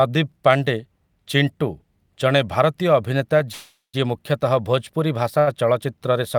ପ୍ରଦୀପ୍ ପାଣ୍ଡେ 'ଚିଣ୍ଟୁ' ଜଣେ ଭାରତୀୟ ଅଭିନେତା ଯିଏ ମୁଖ୍ୟତଃ ଭୋଜପୁରୀ ଭାଷା ଚଳଚ୍ଚିତ୍ରରେ